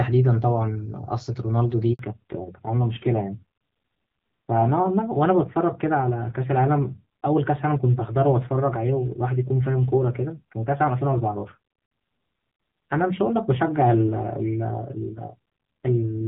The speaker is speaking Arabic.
تحديدا طبعا قصة رونالدو دي كانت كانت عاملة مشكلة يعني فنوعا ما وأنا بتفرج كده على كأس العالم أول كأس عالم كنت أحضره وأتفرج عليه والواحد يكون فاهم كورة كده كان كأس العالم 2014 أنا مش هقول لك بشجع ال- ال-